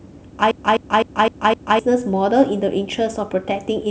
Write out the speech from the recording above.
are business model in the interest of protecting